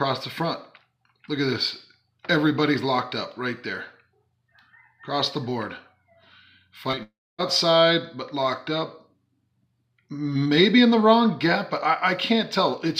across the front. Look at this. Everybody's locked up right there. Across the board. Fighting outside, but locked up. Maybe in the wrong gap, but I, I can't tell. It's